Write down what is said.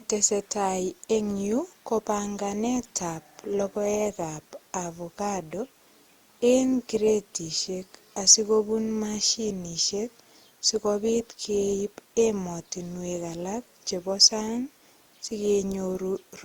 netesetai eng yu kopanganet ab logoekab avokado en kretisiek kobun mashinisiek sigopit keip ematunwek alak chebo sang sikenyon